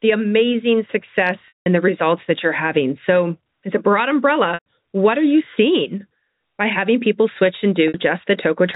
the amazing success and the results that you're having. So, as a broad umbrella, what are you seeing by having people switch and do just the